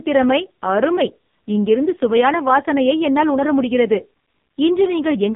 திறமை அருமை. இங்கிருந்து சுவையான வாசனையை என்னால் உணர முடிகிறது. இன்று நீங்கள்